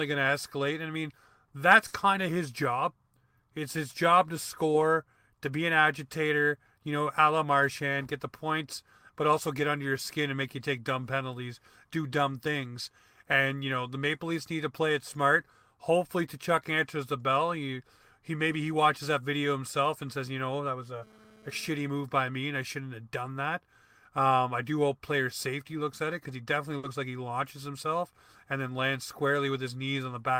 going to escalate. And I mean, that's kind of his job. It's his job to score, to be an agitator, you know, a la Marchand, get the points, but also get under your skin and make you take dumb penalties, do dumb things. And, you know, the Maple Leafs need to play it smart. Hopefully, Tkachuk answers the bell. You he maybe he watches that video himself and says, you know, that was a, a shitty move by me and I shouldn't have done that. Um, I do hope player safety looks at it because he definitely looks like he launches himself and then lands squarely with his knees on the back